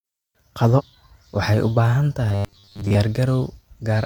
Qado waxay u baahan tahay diyaargarow gaar